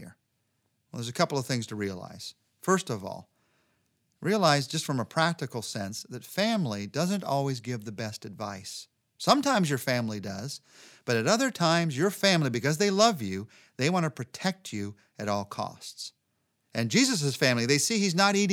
here? Well, there's a couple of things to realize. First of all, realize just from a practical sense that family doesn't always give the best advice. Sometimes your family does, but at other times, your family, because they love you, they want to protect you at all costs. And Jesus' family, they see he's not eating